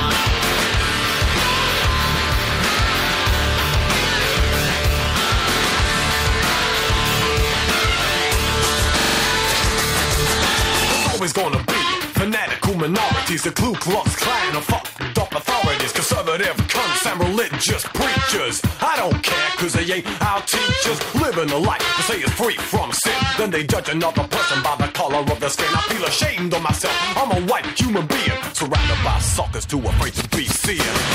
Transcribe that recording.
Fanatical minorities, the Ku Klux Klan, or fucked up authorities, conservative cunts and religious preachers. I don't care, cause they ain't our teachers. Living a life they say is free from sin. Then they judge another person by the color of their skin. I feel ashamed of myself, I'm a white human being, surrounded by suckers too afraid to be seen. There